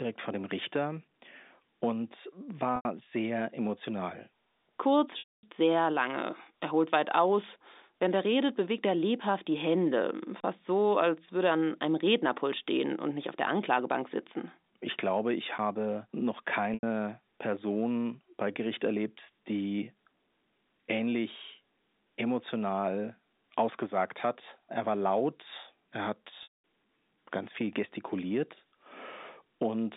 direkt vor dem Richter und war sehr emotional. Kurz spricht sehr lange. Er holt weit aus. Während er redet, bewegt er lebhaft die Hände. Fast so, als würde er an einem Rednerpult stehen und nicht auf der Anklagebank sitzen. Ich glaube, ich habe noch keine Person bei Gericht erlebt, die ähnlich emotional ausgesagt hat. Er war laut, er hat ganz viel gestikuliert und